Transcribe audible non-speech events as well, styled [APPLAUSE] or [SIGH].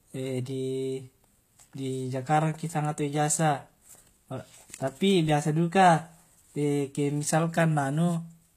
[HESITATION] di dijakarangki sanga to ijazah. Tapi biasa duka [HESITATION] ke misalkan anu